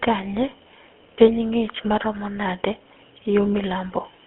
kanye? piny ng'ich maromo nade yo milambo